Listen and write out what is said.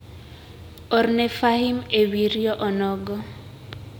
orne Fahim ewi rio onogo.